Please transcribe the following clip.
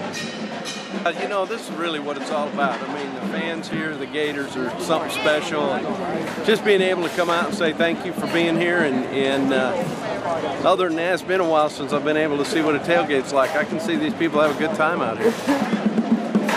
You, uh, you know, this is really what it's all about. I mean, the fans here, the Gators are something special. And just being able to come out and say thank you for being here. And, and uh, other than that, it's been a while since I've been able to see what a tailgate's like. I can see these people have a good time out here.